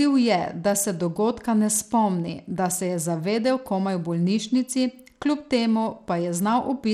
je, da se dogodka ne spomni, da se je zavedel komaj v bolnišnici, kljub temu, pa je znal